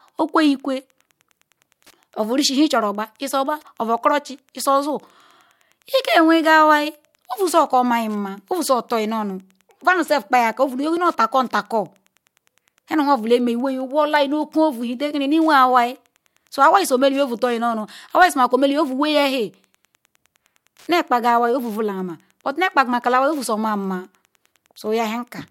okweyikwe ouuru̇si bu nhe ichoru ogba iya agba obu okorochi bu nhe ichori izu iyo zu iyaaqba ikewega awaȯ ovu bamayi-nma ovu sotonu-onu vaduself kpuyiaka ouu metakontko nhe nu nhe obula eme wwti whorla mu oko-ovuyi lekini lenu wuen awai so awai someli iuu tor-nu-onu awai si mahomeli ouu weyiehui nye kpaya awai ovu bulaama nye-kpakomalala awai ovu so amanma so yaheka.